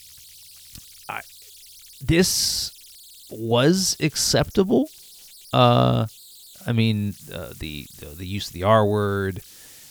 I, this was acceptable. Uh, I mean, uh, the, the, the use of the R word,